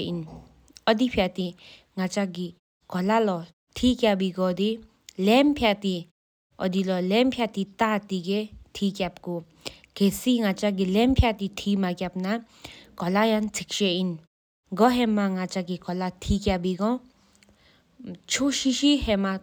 ཀྱ་བན་ང་ག་ཅེ་ཁོ་ལ་ལེམ་ཕྱི་ཊི་ཐེས་ཨི་དར་སྡེ་ཁོ་ལ་ཡ་ལེམ་ཕྱི་ཊི་ཆ་ཆི་ཆི་ཁོ་ལ་ངེན་ཀུ་ཁ་ཏེོ་གར་ལེོ་ལེམ་ཕྱི་ཊི་ཐིས་ཀྱ་བན་དི་ཁོ་ལ་ཡ་ས་བྷ་ཐེམ་ཐོང་སེ་ཨིན།